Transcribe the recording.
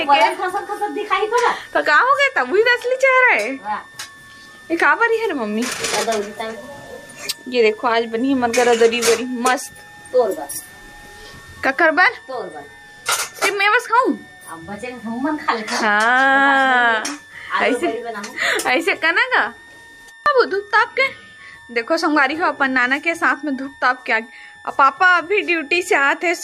है के दिखाई तो तो कहा हो गए तब वही तो असली चेहरा है हाँ। ये कहा पर है मम्मी ये देखो आज बनी है मगर अदरी बरी मस्त तोर बस ककर बर तोर बर सिर्फ मैं बस खाऊं अब बचन हम मन खा ले हां हाँ। ऐसे ऐसे कना का अब धूप ताप के देखो सोमवारी हो अपन नाना के साथ में धूप ताप क्या और पापा अभी ड्यूटी से आते